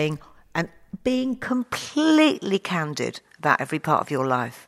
and being completely candid about every part of your life.